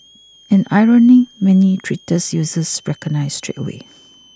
an irony many Twitter users recognised straight away